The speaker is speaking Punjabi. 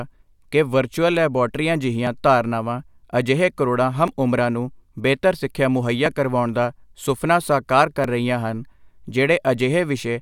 ਕਿ ਵਰਚੁਅਲ ਲੈਬੋਰੇਟਰੀਆਂ ਜਿਹੀਆਂ ਧਾਰਨਾਵਾਂ ਅਜਿਹੇ ਕਰੋੜਾਂ ਹਮਉਮਰਾਂ ਨੂੰ ਬਿਹਤਰ ਸਿੱਖਿਆ ਮੁਹੱਈਆ ਕਰਵਾਉਣ ਦਾ ਸੁਫ਼ਨਾ ਸਾਕਾਰ ਕਰ ਰਹੀਆਂ ਹਨ, ਜਿਹੜੇ ਅਜਿਹੇ ਵਿਸ਼ੇ